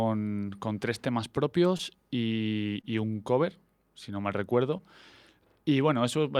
con, tres temas propios y, y, un cover, si no mal recuerdo. Y bueno, eso es